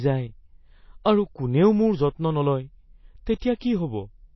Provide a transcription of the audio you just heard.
যায় আৰু কোনেও মোৰ যত্ন নলয় তেতিয়া কি হ'ব?